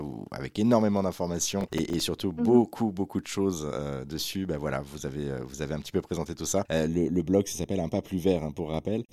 avec énormément d'informations et, surtout mhm. beaucoup beaucoup de choses euh, dessus, ben voilà, vous avez euh, vous avez un petit peu présenté tout ça. le, blog, ça s'appelle Un pas plus vert, hein, pour rappel.